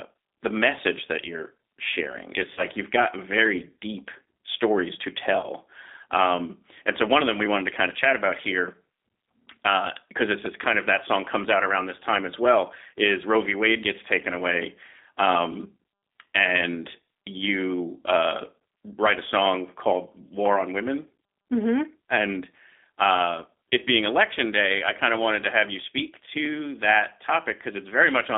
the message that you're sharing. It's like you've got very deep stories to tell, um, and so one of them we wanted to kind of chat about here because uh, this is kind of that song comes out around this time as well. Is Roe v. Wade gets taken away. Um, and you uh, write a song called War on Women. Mm-hmm. And uh, it being election day, I kind of wanted to have you speak to that topic because it's very much on